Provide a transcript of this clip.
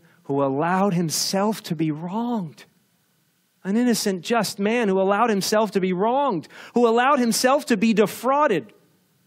who allowed himself to be wronged. An innocent, just man who allowed himself to be wronged, who allowed himself to be defrauded.